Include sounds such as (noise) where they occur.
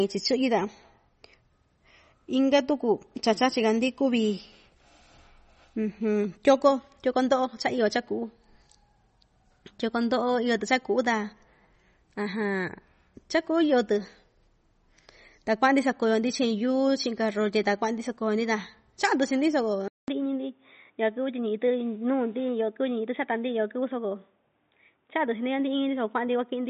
nañi‑chi chɨꞌyɨ ta inka tuku cha chachi‑ta‑ndi kuvi (hesitation) tyóko tyóko ndoꞌo cha iyo chaꞌa kuꞌu tyóko ndoꞌo iyo‑tɨ chaꞌa kuꞌu ta (hesitation) chaꞌ kuꞌu iyo‑tɨ ta kuaꞌan‑ndi sako‑yo‑ndi chiꞌin yuu chiꞌin karrotye ta kuaꞌa‑ndi sakoyo‑ndi ta chaꞌa‑tɨ chii‑ndi soko ña ndiꞌiñi‑ndi (unintelligible) ñiꞌi‑tɨ ii nuu‑ndi iyo kɨvɨ tyi ñiꞌi‑tɨ chata‑ndi iyo kɨvɨ soko chaꞌa‑tɨ chii‑ndi ña ndiꞌiñindi soko kuaꞌan‑ndi kuakiꞌi‑ndi